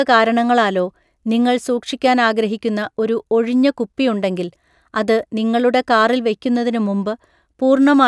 കാരണങ്ങളാലോ നിങ്ങൾ സൂക്ഷിക്കാൻ ആഗ്രഹിക്കുന്ന ഒരു ഒഴിഞ്ഞ കുപ്പി ഉണ്ടെങ്കിൽ, അത് നിങ്ങളുടെ കാറിൽ വയ്ക്കുന്നതിന് മുമ്പ് പൂർണ്ണമായും